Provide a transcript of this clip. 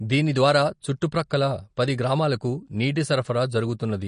దీని ద్వారా చుట్టు ప్రక్కల పది గ్రామాలకు నీటి సరఫరా జరుగుతున్నది.